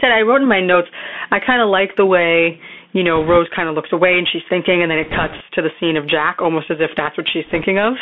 said I wrote in my notes, I kind of like the way you know Rose kind of looks away and she's thinking, and then it cuts to the scene of Jack, almost as if that's what she's thinking of.